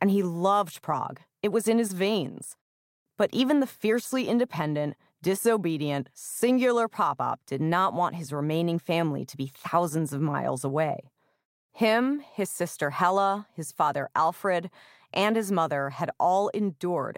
and he loved Prague. It was in his veins. But even the fiercely independent, disobedient, singular Poppop did not want his remaining family to be thousands of miles away. Him, his sister Hella, his father Alfred, and his mother had all endured